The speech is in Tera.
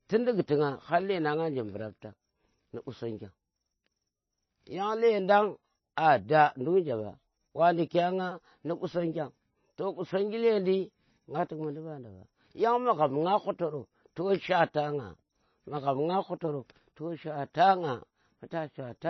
ti ndkik ti nna har lendang nga naje mbuu rapta ni qusongi yang lendang a ada nduk nje ɓa wa dukkye nga ni qusonge, to qusangi leni nga tuk mundi mba da mba yang magham nga hutoro to shwata nga, to shwata nga magham nga hutoro to shwata nga mbu ta shwata